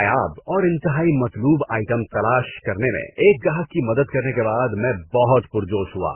نایاب اور انتہائی مطلوب آئٹم تلاش کرنے میں ایک گاہک کی مدد کرنے کے بعد میں بہت پرجوش ہوا۔